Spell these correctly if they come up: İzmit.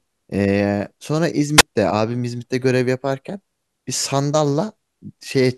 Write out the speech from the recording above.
eee, sonra İzmit'te abim İzmit'te görev yaparken bir sandalla şeye